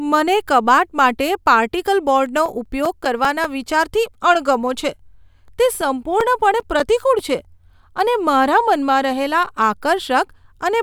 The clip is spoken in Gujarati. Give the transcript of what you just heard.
મને કબાટ માટે પાર્ટિકલ બોર્ડનો ઉપયોગ કરવાના વિચારથી અણગમો છે. તે સંપૂર્ણપણે પ્રતિકૂળ છે અને મારા મનમાં રહેલા આકર્ષક અને